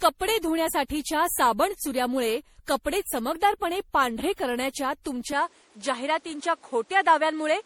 कपडे धुण्यासाठीच्या साबणचुऱ्यामुळे कपडे चमकदारपणे पांढरे करण्याच्या तुमच्या जाहिरातींच्या खोट्या दाव्यांमुळे